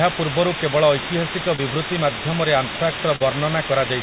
ଏହା ପୂର୍ବରୁ କେବଳ ଐତିହାସିକ ବିବୃତି ମାଧ୍ୟମରେ ଆନ୍ଥ୍ରାକ୍ସ୍‌ର ବର୍ଣ୍ଣନା କରାଯାଇଥିଲା